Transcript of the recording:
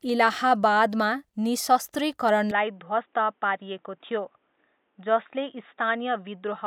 इलाहाबादमा, निशस्त्रीकरणलाई ध्वस्त पारिएको थियो, जसले स्थानीय विद्रोह